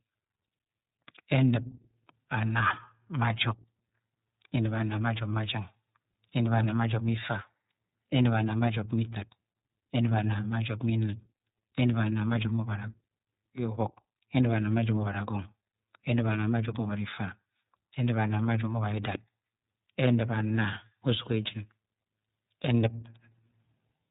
jin, enɨp anna ma jọp enɨp anna ma jop ma, enɨp anna ma jọp ma itad enɨp anna ma jọp ma inna enɨp anna ma jọp ma ubọk enɨp anna ma jọp ma ubaragọng enɨp anna ma jọp ma ubaragọng ẹnɨp anna ma jọp ma ubarifa, enɨp anna ma jọp ubaided ẹnɨp anna ma uzege jin enɨp